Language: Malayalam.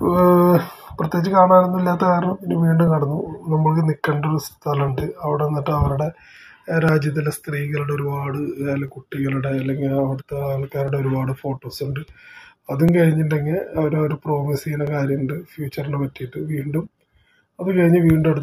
പ്രത്യേകിച്ച് കാണാനൊന്നും ഇല്ലാത്ത കാരണം പിന്നെ വീണ്ടും കടന്നു നമ്മൾക്ക് നിൽക്കേണ്ട ഒരു സ്ഥലമുണ്ട് അവിടെ നിന്നിട്ട് അവരുടെ രാജ്യത്തിലെ സ്ത്രീകളുടെ ഒരുപാട് അല്ലെങ്കിൽ കുട്ടികളുടെ അല്ലെങ്കിൽ അവിടുത്തെ ആൾക്കാരുടെ ഒരുപാട് ഫോട്ടോസ് ഉണ്ട് അതും കഴിഞ്ഞിട്ടുണ്ടെങ്കിൽ അവർ പ്രോമിസ് ചെയ്യുന്ന കാര്യമുണ്ട് ഫ്യൂച്ചറിനെ പറ്റിയിട്ട് വീണ്ടും അത് കഴിഞ്ഞ് വീണ്ടും അടുത്ത